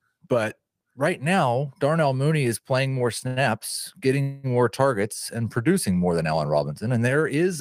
but right now, Darnell Mooney is playing more snaps, getting more targets, and producing more than Allen Robinson. And there is